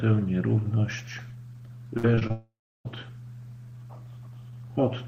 tę nierówność leżą pod, pod